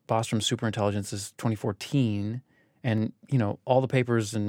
Bostrom Superintelligence is 2014, and you know all the papers and,